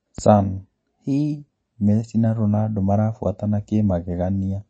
(Sun) Hii Messi na Ronaldo marafuatana ki magegania?